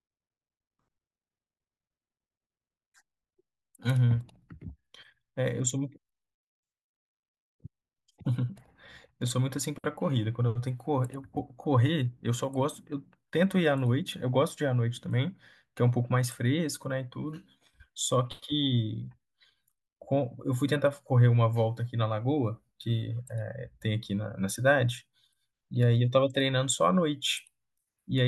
Uhum. É, eu sou muito Eu sou muito assim pra corrida. Quando eu tenho que cor eu co- correr, eu só gosto. Eu tento ir à noite. Eu gosto de ir à noite também, que é um pouco mais fresco, né, e tudo. Só que com- eu fui tentar correr uma volta aqui na Lagoa, que é, tem aqui na, na cidade. E aí eu tava treinando só à noite. E